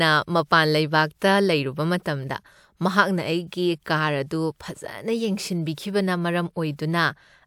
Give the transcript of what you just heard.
ꯃꯄꯥꯟ ꯂꯩꯕꯥꯛꯇ ꯂꯩꯔꯨꯕ ꯃꯇꯝꯗ ꯃꯍꯥꯛꯅ ꯑꯩꯒꯤ ꯀꯥꯔ ꯑꯗꯨ ꯐꯖꯅ ꯌꯦꯡꯁꯤꯟꯕꯤꯈꯤꯕꯅ ꯃꯔꯝ ꯑꯣꯏꯗꯨꯅ